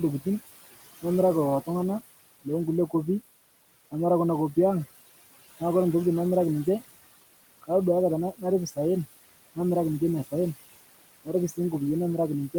ntokitin, namiraki lolo tung'ana lookule nkopi, namara kuna nkopi aang' naa kore ntokitin namiraki ninche, kalo duake aikata narip saen namiraki nince nena saen narip sii nkopiyiani namiraki ninche,